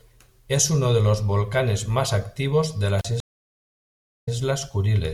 Es uno de los volcanes más activos de las islas Kuriles.